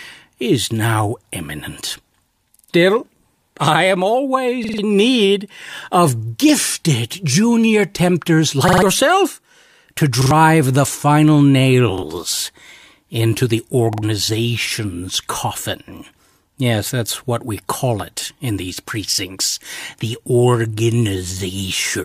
is now imminent. Still, I am always in need of gifted junior tempters like yourself to drive the final nails into the organization's coffin. Yes, that's what we call it in these precincts the organization.